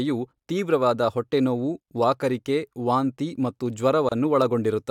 ತೀವ್ರವಾದ ಹೊಟ್ಟೆ ನೋವು, ವಾಕರಿಕೆ, ವಾಂತಿ ಮತ್ತು ಜ್ವರವನ್ನು ಒಳಗೊಂಡಿರುತ್ತದೆ.